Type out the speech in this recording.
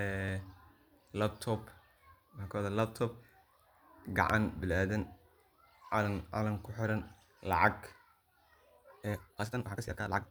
laptop, gacan bili adan, calan kuxiran , lacag qasatan waxan kasi arkey lacag